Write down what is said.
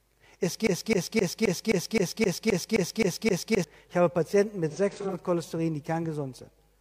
Es Ich habe Patienten mit 600 Cholesterin, die kerngesund sind.